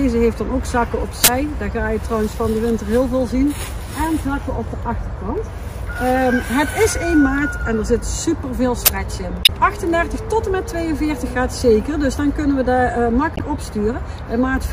deze heeft dan ook zakken opzij. Daar ga je trouwens van de winter heel veel zien. En zakken op de achterkant. Ehm, het is 1 maart en er zit super veel stretch in. 38 tot en met 42 gaat zeker, dus dan kunnen we daar eh, makkelijk makkelijk sturen. En maat